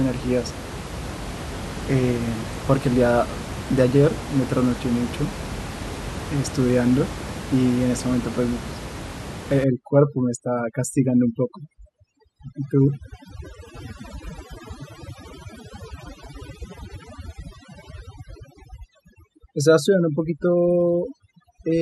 energías, eh, porque el día de ayer me trasnoché mucho eh, estudiando y en ese momento, pues, e-, el cuerpo me está castigando un poco. ¿Y tú? Estaba estudiando un poquito